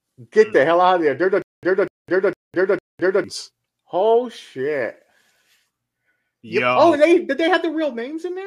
Get the hmm. hell out of there. They're the friends. Oh shit. Yo. Oh, they did they have the real names in there?